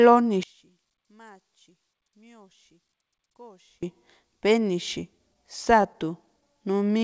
lonixi, maatyi, mioxi, koxi, venixi, satu, numingu.